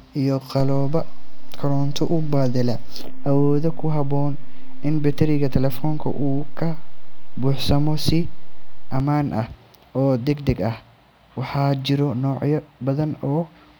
iyo qalab koronto u beddela awood ku habboon in batteriga taleefanka uu ka buuxsamo si ammaan ah oo degdeg ah. Waxaa jira noocyo badan oo